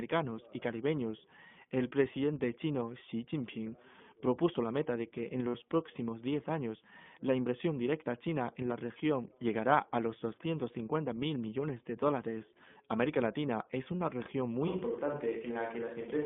Latinoamericanos y Caribeños. El presidente chino Xi Jinping propuso la meta de que en los próximos 10 años la inversión directa china en la región llegará a los 250 mil millones de dólares. América Latina es una región muy importante en la que las empresas